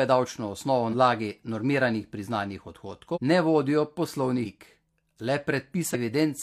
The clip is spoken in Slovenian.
davčno osnovo podlagi normiranih priznanih odhodkov, ne vodijo poslovnih knjig, le predpisane evidence